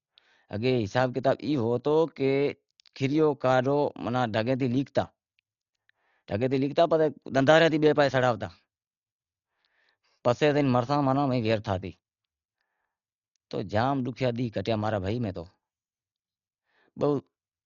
اگے حساب کتاب ای ہوتو کہ کھیریو کاڈھو ماناں ڈھگے تی لیکتا، ڈھگے تے لیکتا پنڑ دہندہا رے بئے پاہے سڑاہا ہوتا پسے زائے مرساں ویہرتا، تو جام ڈوکھیا ڈینہں کٹیا، ماں را بھائی کہیں،